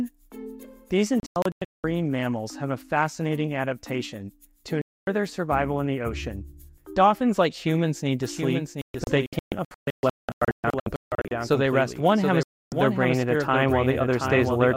These intelligent marine mammals have a fascinating adaptation to ensure their survival in the ocean. Dolphins, like humans, need to sleep, but they can't afford to let their guard down completely. So they rest one hemisphere of their brain at a time while the other stays alert